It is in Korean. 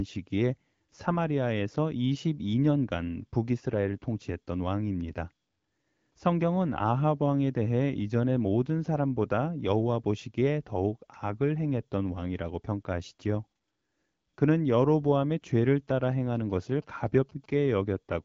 시기에 사마리아에서 22년간 북이스라엘을 통치했던 왕입니다. 성경은 아합 왕에 대해 이전의 모든 사람보다 여호와 보시기에 더욱 악을 행했던 왕이라고 평가하시지요. 그는 여로보암의 죄를 따라 행하는 것을 가볍게 여겼다고